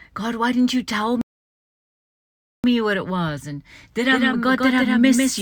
God, why didn't you tell me what it was? And did I, God, did I miss